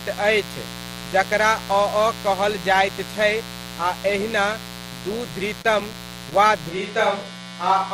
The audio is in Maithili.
अछि जकरा अ अ, कहल जाइत छै आ एहिना दू धृतम वा धृतम आ